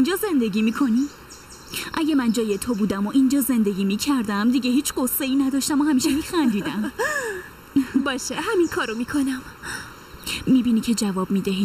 اینجا زندگی میکنی؟ اگه من جای تو بودم و اینجا زندگی میکردم دیگه هیچ قصه ای نداشتم و همیشه میخندیدم باشه همین کارو میکنم میبینی که جواب میده